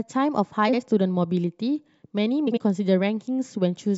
a time of higher student mobility many may consider rankings when choosing